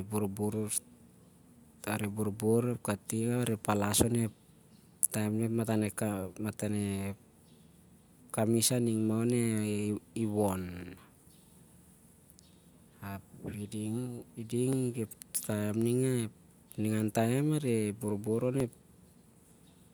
borbor ap kating a palas onep, matan e- kamis aning mah- oni- won. Api ding ep taem ning, ningan taem areh borbor onep